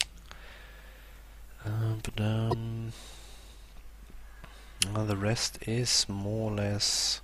Uh, but um, well, the rest is more or less.